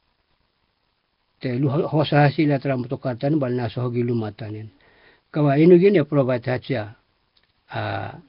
te hosa hasi lia tara motokar tanen bal na soho gi luma tanen. Kaba eniu gini e probait hestsia